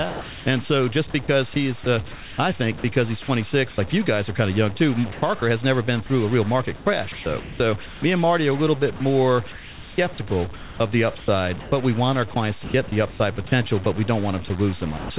yeah. And so just because he's, uh, I think because he's 26, like you guys are kind of young too. Parker has never been through a real market crash though, mm-hmm. so me and Marty are a little bit more skeptical of the upside, but we want our clients to get the upside potential, but we don't want them to lose the money. So